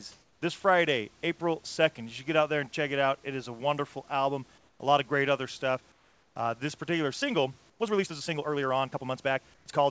this Friday, April 2nd. You should get out there and check it out. It is a wonderful album, a lot of great other stuff. Uh, this particular single was released as a single earlier on, a couple months back. It's called The